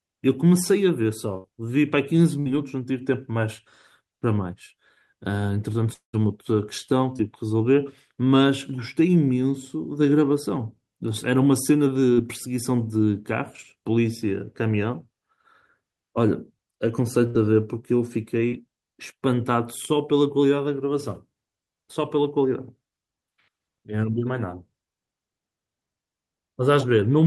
eu comecei a ver só, vi para aí 15 minutos, não tive tempo mais para mais. Ah, entretanto, uma outra questão, tive que resolver, mas gostei imenso da gravação. Era uma cena de perseguição de carros, polícia, caminhão. Olha, aconselho-te a ver porque eu fiquei espantado só pela qualidade da gravação. Só pela qualidade. Eu não vi mais nada. Mas às ver, número